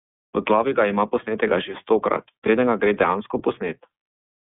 V glavi ga ima posnetega že stokrat, preden ga gre dejansko posnet.